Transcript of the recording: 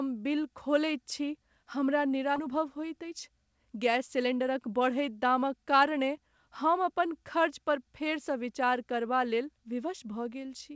हम बिल खोलैत छी, हमरा निराशाक अनुभव होइत अछि। गैस सिलिण्डरक बढ़ैत दामक कारणेँ हम अपन खर्चपर फेरसँ विचार करबालेल विवश भऽ गेल छी।